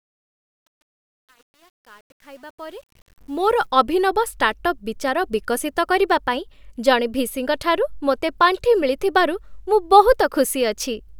ଅନ୍ୟ ପନ୍ଦରଟି idea cut ଖାଇବା ପରେ, ମୋର ଅଭିନବ ଷ୍ଟାର୍ଟଅପ୍ ବିଚାର ବିକଶିତ କରିବା ପାଇଁ ଜଣେ ଭିସିଙ୍କ ଠାରୁ ମୋତେ ପାଣ୍ଠି ମିଳିଥିବାରୁ ମୁଁ ବହୁତ ଖୁସି ଅଛି।